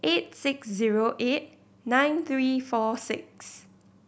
eight six zero eight nine three four six